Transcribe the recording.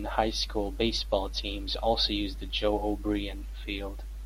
High School baseball teams also use the Joe O'Brien Field.